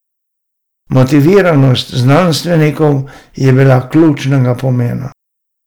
Motiviranost znanstvenikov je bila ključnega pomena.